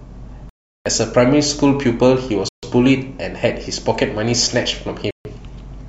as A primary school pupil he was bullied and had his pocket money snatched from him